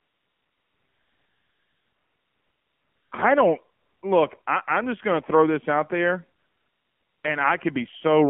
I don't look, I, am just going to throw this out there, and I could be so